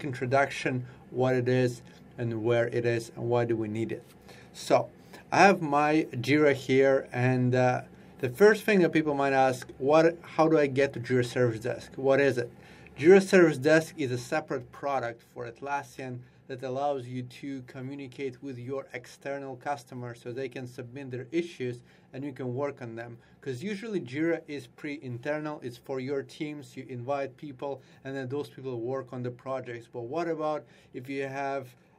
introduction, what it is and where it is and why do we need it. So I have my Jira here and uh, the first thing that people might ask, what, how do I get to Jira Service Desk? What is it? Jira Service Desk is a separate product for Atlassian that allows you to communicate with your external customers so they can submit their issues and you can work on them. Because usually Jira is pre-internal, it's for your teams, you invite people and then those people work on the projects. But what about if you have